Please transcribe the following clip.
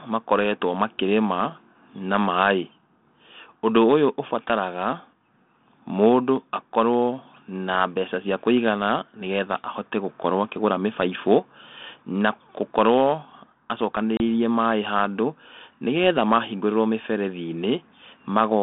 makoretwo makĩrĩma na maĩ. Ũndũ ũyũ ũbataraga mũndũ akorwo na mbeca cia kũigana nĩgĩtha ahote gũkorwo akĩgũra mĩbaibũ, na gũkorwo acokanĩrĩirie maĩ handũ, nĩgetha mahingũrĩrũo mĩberethi-inĩ magoka